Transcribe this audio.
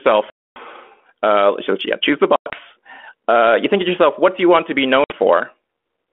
yourself, uh, yeah, choose the box. Uh, you think to yourself, what do you want to be known for?